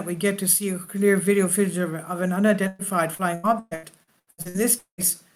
we get to see a clear video footage of, of an unidentified flying object, as in this case,